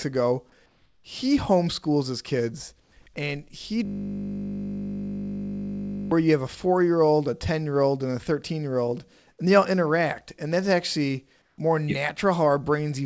ago he homeschools his kids and he where you have a four year old, a 10 year old, and a 13 year old, and they all interact. And that's actually more yep. natural how our brains